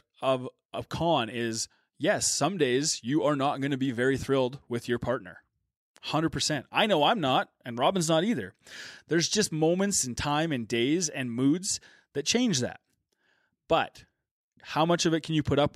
of of con is yes, some days you are not going to be very thrilled with your partner. 100%. I know I'm not, and Robin's not either. There's just moments in time and days and moods that change that. But how much of it can you put up